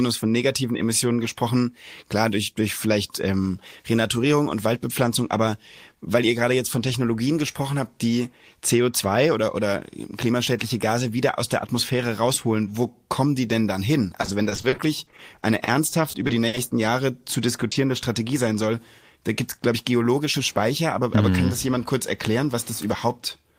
Linus von negativen Emissionen gesprochen. Klar, durch, durch vielleicht ähm, Renaturierung und Waldbepflanzung, aber weil ihr gerade jetzt von Technologien gesprochen habt, die CO2 oder, oder klimaschädliche Gase wieder aus der Atmosphäre rausholen, wo kommen die denn dann hin? Also wenn das wirklich eine ernsthaft über die nächsten Jahre zu diskutierende Strategie sein soll, da gibt es, glaube ich, geologische Speicher, aber, mhm. aber kann mhm. das jemand kurz erklären, was das überhaupt